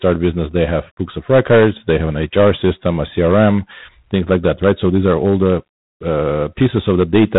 start business, they have books of records, they have an HR system, a CRM, things like that, right? So these are all the uh, pieces of the data